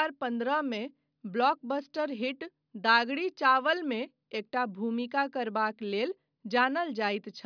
पन्द्रहमे blockbuster hit दागड़ी चावलमे एकटा भूमिका करबाक लेल जानल जाइत